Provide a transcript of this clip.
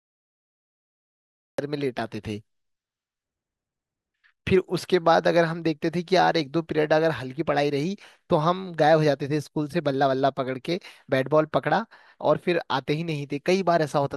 में लेट आते थे फिर उसके बाद अगर हम देखते थे कि यार एक दो पीरियड अगर हल्की पढ़ाई रही तो हम गायब हो जाते थे स्कूल से बल्ला बल्ला पकड़ के बैट बॉल पकड़ा और फिर आते ही नहीं थे कई बार ऐसा होता